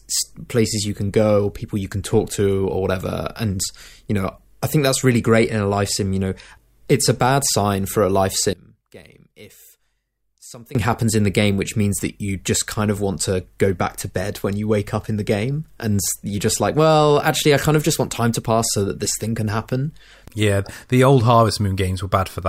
s- places you can go, or people you can talk to, or whatever. And you know, I think that's really great in a life sim. You know, it's a bad sign for a life sim game if something happens in the game which means that you just kind of want to go back to bed when you wake up in the game and you're just like well actually i kind of just want time to pass so that this thing can happen yeah, the old Harvest Moon games were bad for